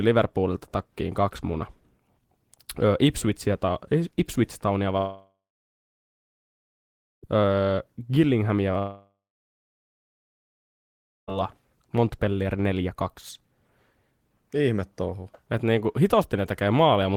Liverpoolilta takkiin kaksi muna. Öö, Ipswichia ta- Ipswich Townia Öö, Gillinghamia Montpellier 4-2. Ihme touhu. Et niinku hitosti ne tekee maalia, mutta